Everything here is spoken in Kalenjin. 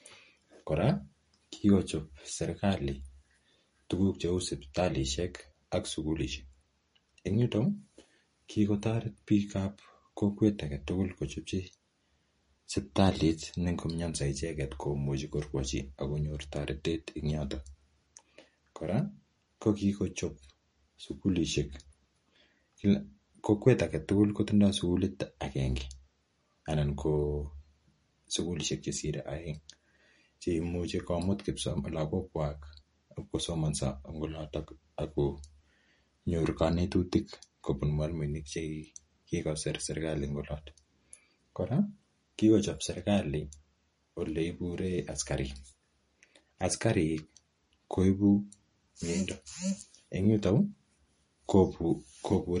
Kora kigochob serkalit tuguk cheu: sipitalishek ak sugulishek, enyuto kigotoret biikab kokwet agetugul kochopchi sipitalit ne ngomianso icheget komuchi korwochi ak konyo toretet en yoto. Kora kogickochob sugulishek. Kokwet age tugul kotindo sugulit agenge anan ko sugulishek chesire oeng ch eimuche komut kipsomaninikwak ibkosomonso en oloto ak konyor kanetutik kobun mwalimuek che kigosir serkalit en oloto. Kora kigochob serkalit ole iburenn askarik. Askarik koibu miendo, en yuto yu kobure